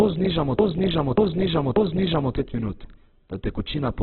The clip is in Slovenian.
deset minut, da tekočina